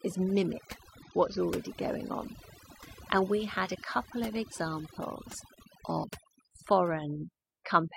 is mimic what's already going on. And we had a couple of examples of foreign